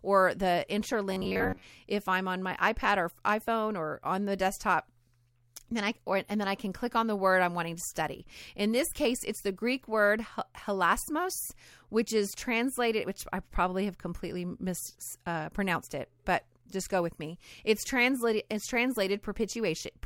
or the interlinear if I'm on my iPad or iPhone or on the desktop then I or, and then I can click on the word I'm wanting to study. In this case, it's the Greek word hilasmos, which is translated, which I probably have completely mispronounced uh, it, but just go with me. It's translated. It's translated propitiation.